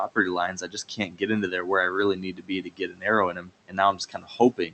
property lines, I just can't get into there where I really need to be to get an arrow in him. And now I'm just kind of hoping